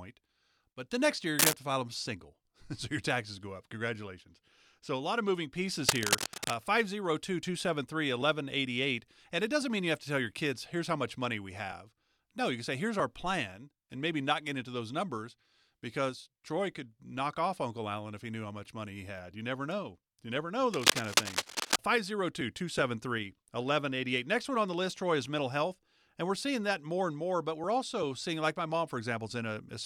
joint. But the next year, you're going to have to file them single. so your taxes go up. Congratulations. So a lot of moving pieces here. Uh, 502 273 1188. And it doesn't mean you have to tell your kids, here's how much money we have. No, you can say, here's our plan, and maybe not get into those numbers because Troy could knock off Uncle Alan if he knew how much money he had. You never know. You never know those kind of things. 502 273 1188. Next one on the list, Troy, is mental health. And we're seeing that more and more, but we're also seeing, like my mom, for example, is in a